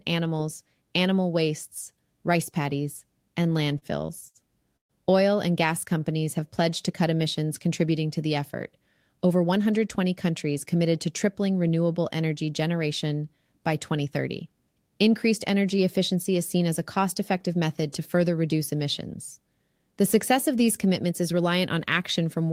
animals, animal wastes, rice paddies, and landfills. Oil and gas companies have pledged to cut emissions, contributing to the effort. Over 120 countries committed to tripling renewable energy generation by 2030. Increased energy efficiency is seen as a cost-effective method to further reduce emissions. The success of these commitments is reliant on action from